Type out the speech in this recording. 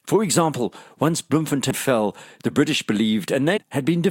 For example, once Bloemfontein fell, the British believed a nation had been